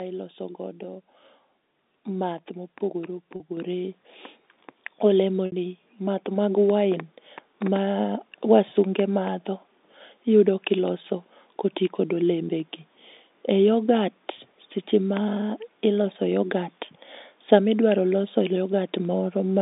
ilosogodo math ma opogore opogore, olemoni math mag wine ma wasunge madho iyudo kiloso koti kod olembegegi. E yogat seche ma iloso yogat samidwaro loso yogat moro